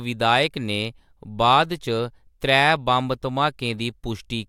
विधायक ने बाद च त्रै बम्ब-धमाकें दी पुश्टी